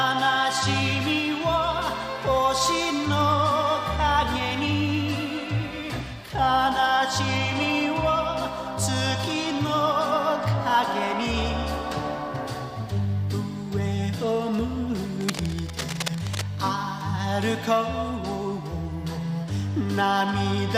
しみは星の影に悲しみは月の影に上を向いて歩こうも涙